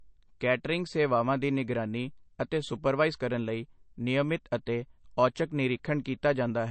catering ਸੇਵਾਵਾਂ ਦੀ ਨਿਗਰਾਨੀ ਅਤੇ ਸੂਪਰਵਾਇਜ਼ ਕਰਨ ਲਈ ਨਿਯਮਿਤ ਅਤੇ ਔਚਕ ਨਿਰੀਖਣ ਕੀਤਾ ਜਾਂਦਾ